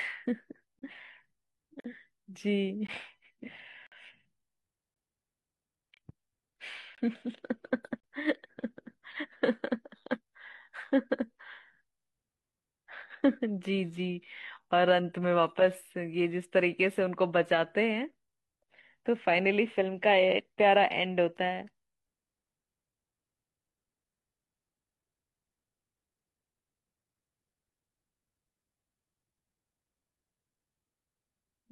जी जी जी और अंत में वापस ये जिस तरीके से उनको बचाते हैं तो फाइनली फिल्म का ये प्यारा एंड होता है